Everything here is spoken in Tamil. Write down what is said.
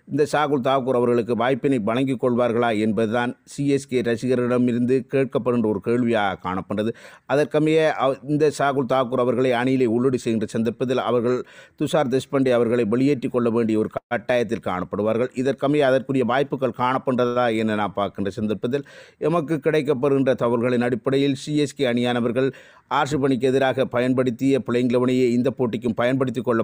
இந்த சாகுல் தாக்கூர் அவர்களுக்கு வாய்ப்பினை வழங்கிக் கொள்வார்களா என்பதுதான் சிஎஸ்கே ரசிகர்களிடமிருந்து கேட்கப்படுகின்ற ஒரு கேள்வியாக காணப்படுகிறது அதற்கமைய இந்த சாகுல் தாக்கூர் அவர்களை அணியிலே உள்ளீடு செய்கின்ற சந்தர்ப்பத்தில் அவர்கள் துஷார் தேஷ்பண்டே அவர்களை வெளியேற்றிக் கொள்ள வேண்டிய ஒரு கட்டாயத்தில் காணப்படுவார்கள் இதற்கமைய அதற்குரிய வாய்ப்புகள் காணப்படுறதா என நான் பார்க்கின்ற சந்தர்ப்பத்தில் எமக்கு கிடைக்கப்படுகின்ற தகவல்களின் அடிப்படையில் சிஎஸ்கே அணியானவர்கள் ஆர்ஷிபணிக்கு எதிராக பயன்படுத்திய பிள்ளைங்களவனையே இந்த போட்டிக்கும் பயன்படுத்தி கொள்ள